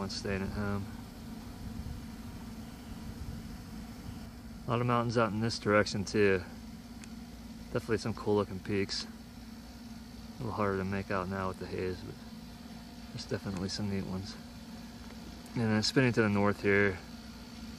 staying at home. A lot of mountains out in this direction too. Definitely some cool looking peaks. A little harder to make out now with the haze, but there's definitely some neat ones. And then spinning to the north here.